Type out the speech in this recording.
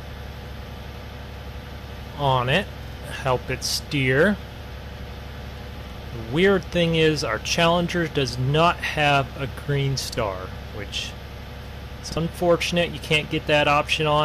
on it, help it steer. The weird thing is our Challenger does not have a GreenStar, which it's unfortunate you can't get that option on